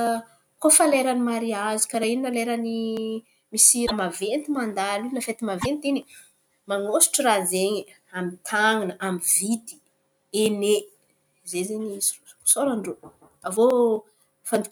koa fa leran’ny mariazy karà in̈y na leran’ny misy raha maventy mandalo iny, la fety maventy in̈y, man̈osotro raha zen̈y amy tanana, amy vity. Ene ze, zen̈y isôran-drô. Avô